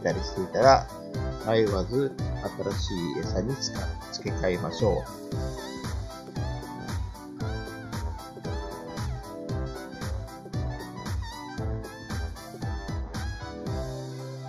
たりしていたら、迷わず新しい餌に付け替えましょう。